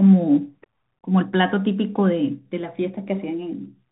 como, como el plato típico de, de las fiestas que hacían en, que